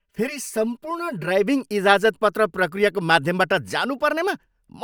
फेरि सम्पूर्ण ड्राइभिङ इजाजतपत्र प्रक्रियाको माध्यमबाट जानुपर्नेमा